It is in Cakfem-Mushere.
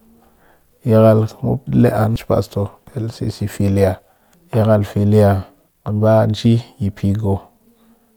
yakal mop le an pastor lcc filiya a ba nje yi pigo